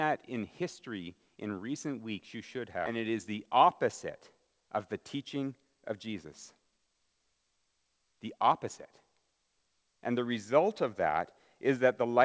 that in history in recent weeks, you should have. And it is the opposite of the teaching of Jesus. The opposite. And the result of that is that the light